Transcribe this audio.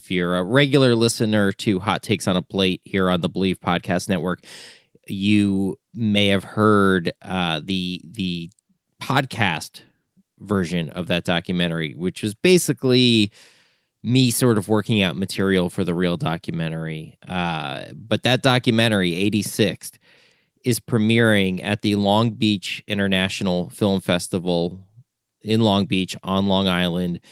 you're a regular listener to Hot Takes on a Plate here on the Bleav Podcast Network, you may have heard uh, the the podcast version of that documentary, which was basically me sort of working out material for the real documentary. Uh, but that documentary, 86'd, is premiering at the Long Beach International Film Festival in Long Beach on Long Island